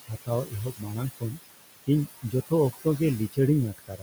ᱦᱟᱛᱟᱣ ᱮᱦᱚᱵ ᱢᱟᱲᱟᱝ ᱠᱷᱚᱱ ᱤᱧ ᱡᱚᱛᱚ ᱚᱠᱛᱚ ᱜᱮ ᱞᱤᱪᱟᱹᱲᱤᱧ ᱟᱴᱠᱟᱨᱟ